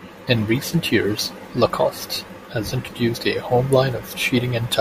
In recent years, Lacoste has introduced a home line of sheeting and